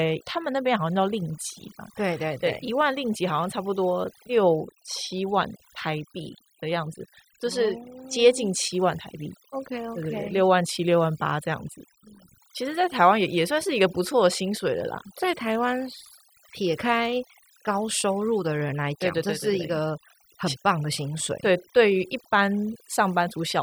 诶，他们那边好像叫令吉吧？对对对，一万令吉好像差不多六七万台币的样子，就是接近七万台币。OK OK，六万七、六万八这样子。嗯，其实，在台湾也也算是一个不错的薪水了啦。在台湾撇开高收入的人来讲，这是一个。很棒的薪水，对，对于一般上班族、小